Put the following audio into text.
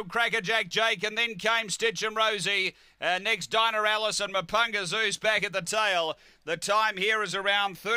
Crackerjack Jake, and then came Stitch and Rosie. Uh, next, Dinah Alice and Mapunga Zeus back at the tail. The time here is around